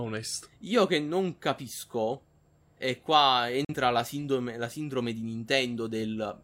onesto. Io che non capisco. E qua entra la sindrome, la sindrome di Nintendo del